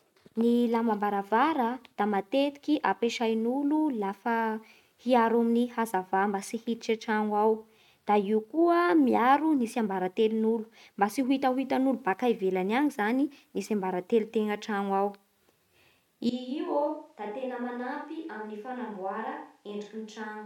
Ny lamba-baravara da matetiky ampiesan'olo lafa hiaro ny hazava mba tsy hiditra antrano ao da io koa miaro ny tsiambaratelon'olo, mba tsy hohitahitan'olo baka ivelagny any zany ny tsiabaratelontegna antrano ao. I io ô da tegna manampy amin'ny fanamboara endriky ny trano